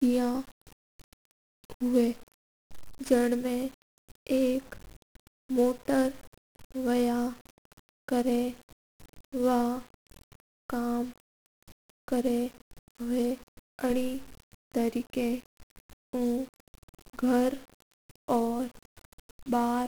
किया करा हा। जन मा मदर हवा जका उ बआ काम कर या करा गर बार